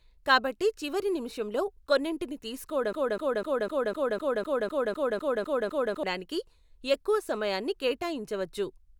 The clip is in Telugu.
కాబట్టి చివరి నిమిషంలో కొన్నింటిని తీసుకోవడం కనుగొనడానికి ఎక్కువ సమయాన్ని కేటాయించవచ్చు.